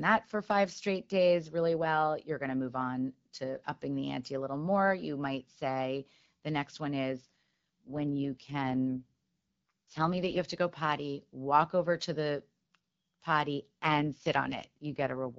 that for five straight days really well, you're going to move on to upping the ante a little more. You might say, the next one is when you can tell me that you have to go potty, walk over to the potty and sit on it. You get a